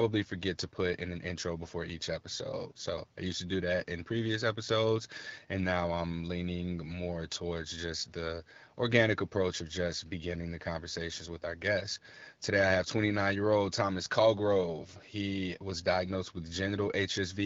probably forget to put in an intro before each episode. So I used to do that in previous episodes, and now I'm leaning more towards just the organic approach of just beginning the conversations with our guests. Today I have 29 year old Thomas Colgrove. He was diagnosed with genital HSV.